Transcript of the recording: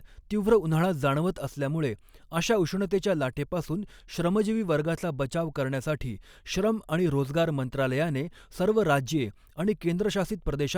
तीव्र उन्हाळा जाणवत असल्यामुळे अशा उष्णतेच्या लाटेपासून श्रमजीवी वर्गाचा बचाव करण्यासाठी श्रम आणि रोजगार मंत्रालयाने सर्व राज्ये आणि केंद्रशासित प्रदेशांना